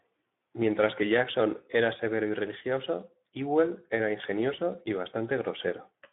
Mientras que Jackson era severo y religioso, Ewell era ingenioso y bastante grosero.